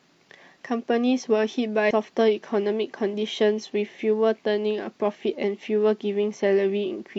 companies were hit by softer economic conditions with fewer turning a profit and fewer giving salary